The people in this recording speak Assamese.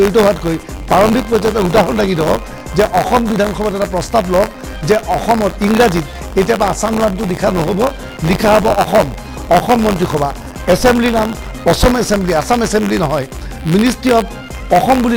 জড়িত হোৱাতকৈ প্ৰাৰম্ভিক পৰ্যায়ত উদাহৰণ দাঙি ধৰক যে অসম বিধানসভাত এটা প্ৰস্তাৱ লওক যে অসমত ইংৰাজীত এতিয়াৰ পৰা আছাম নামটো লিখা নহ'ব লিখা হ'ব অসম অসম মন্ত্ৰীসভা এছেম্বলি নাম অসম এছেম্বলি আসাম এছেম্বলি নহয় মিনিষ্ট্ৰী অফ অসম বুলি